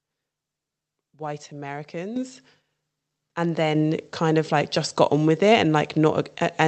white Americans and then kind of like just got on with it and like not